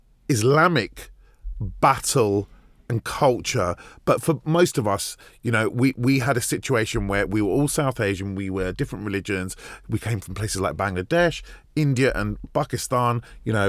Islamic battle and culture. But for most of us, you know, we, we had a situation where we were all South Asian, we were different religions, we came from places like Bangladesh, India, and Pakistan, you know,